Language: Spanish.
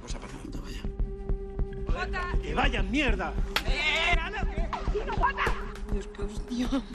cosa para ti. Vaya. ¡Que vayan mierda! ¡Eh! Dios que hostia.